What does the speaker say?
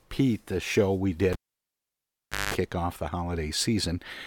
repeat the show we did kick off the holiday season.